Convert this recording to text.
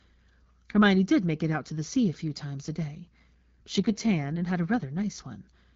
Hermione did make it out to the sea a few times a day. She could tan and had a rather nice one.